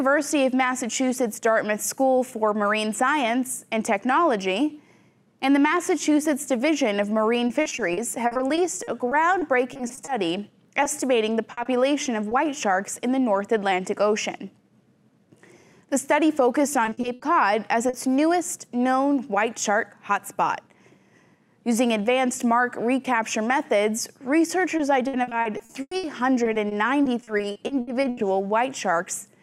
University of Massachusetts Dartmouth School for Marine Science and Technology, and the Massachusetts Division of Marine Fisheries have released a groundbreaking study estimating the population of white sharks in the North Atlantic Ocean. The study focused on Cape Cod as its newest known white shark hotspot. Using advanced mark recapture methods, researchers identified 393 individual white sharks